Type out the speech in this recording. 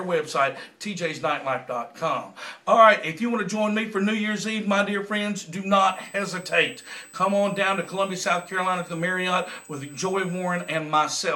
website, tjsnightlife.com. All right, if you want to join me for New Year's Eve, my dear friends, do not hesitate. Come on down to Columbia, South Carolina to the Marriott with Joy Warren and myself.